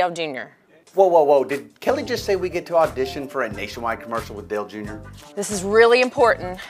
Dale Jr. Whoa, whoa, whoa. Did Kelly just say we get to audition for a nationwide commercial with Dale Jr.? This is really important.